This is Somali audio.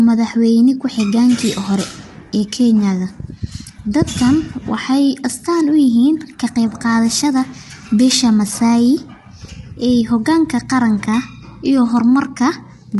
madhax weyna kuxoganka hore oo kenya, dadkan waxee astan uyihin kaqeeb qadhashaada bisha masai iyo hoganka qaranka iyo hormaarka